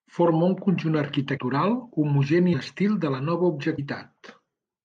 Forma un conjunt arquitectural homogeni estil de la nova objectivitat.